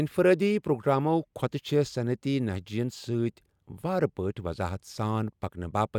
انفرٲدی پروگرامو٘ كھوتہٕ چھے٘ صنعتی نہجین سۭتۍ وارٕ پٲٹھۍ وضاحت سان پكنہٕ باپت